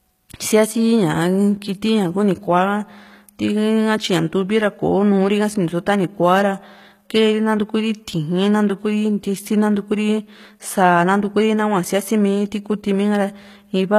síasi ña kiti ña nu´ni kuaa ha ti´ha tyi ña ntuuvi ra kò´o nùù rika sini ntiu só tani kuaara ke´e ri nanutkuri ti´ín nantuku ri ntisi nantuku ri sáa nantuku ri nahua síasimii ri tiku ti´ími ka ra iva